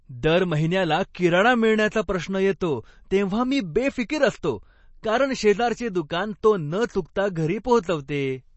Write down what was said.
दर महिन्याला किराणा मिळण्याचा प्रश्न येतो तेव्हा मी बेफिकीर असतो, कारण शेजारचे दुकान तो न चुकता घरी पोचवते.